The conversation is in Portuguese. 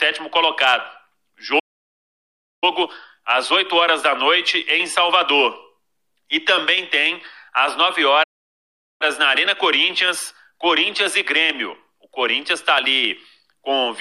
colocado. Jogo às 8 horas da noite em Salvador. E também tem às 9 horas na Arena Corinthians, Corinthians e Grêmio. O Corinthians está ali com